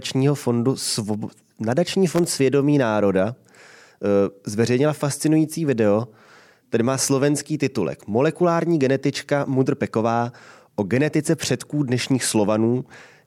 nadačního fondu Svob... Nadační fond svědomí národa Eh, zveřejnila fascinující video, který má slovenský titulek Molekulární genetička Mudr Peková o genetice předků dnešních Slovanů